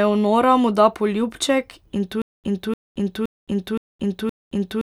Eleonora mu da poljubček in tudi